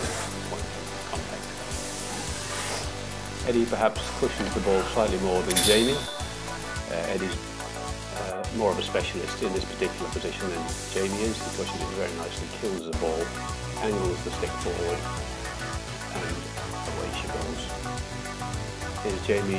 point contact. Eddie perhaps cushions the ball slightly more than Jamie. Uh, Eddie's uh, more of a specialist in this particular position than Jamie is because she very nicely kills the ball, angles the stick forward, and away she goes. Here's Jamie